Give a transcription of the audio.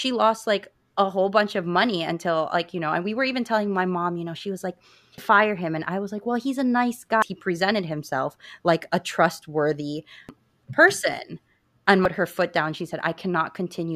she lost like a whole bunch of money until like, you know, and we were even telling my mom, you know, she was like, fire him. And I was like, well, he's a nice guy he presented himself like a trustworthy person. And my put her foot down. She said, I cannot continue